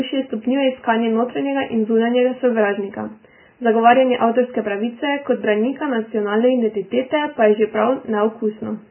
vzdušje stopnjuje iskanje notranjega in zunanjega sovražnika, zagovarjanje avtorske pravice kot branika nacionalne identitete pa je že prav neokusno.